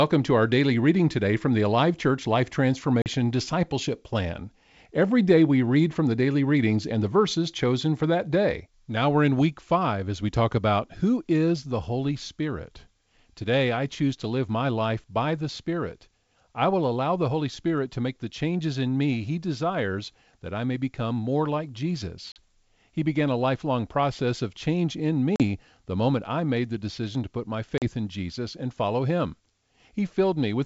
Welcome to our daily reading today from the Alive Church Life Transformation Discipleship Plan. Every day we read from the daily readings and the verses chosen for that day. Now we're in week five as we talk about who is the Holy Spirit. Today I choose to live my life by the Spirit. I will allow the Holy Spirit to make the changes in me He desires that I may become more like Jesus. He began a lifelong process of change in me the moment I made the decision to put my faith in Jesus and follow Him. He filled me with